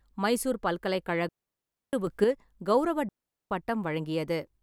மைசூர் பல்கலைக்கழகம் நேருவுக்கு கெளரவ பட்டம் வழங்கியது.